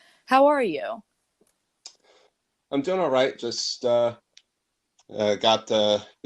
how are you? I'm doing all right. Just uh, uh, got the, the